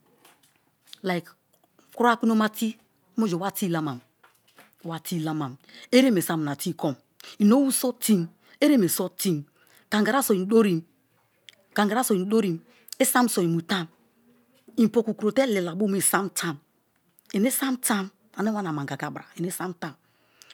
liki kura kuloma te muju wa tee lamam. Wa tee lamam ereme so amina te̠e̠ kom, i̠ owu so te̠e̠m, ereme so̠ tēēm, kangara so i dōrim, kangara so i dorīm. Isam so i̠ mu tam, i̠ po̠ku krote luabo mu isam tam, ini isam tam, ane wani amangaga bra, ini isam tam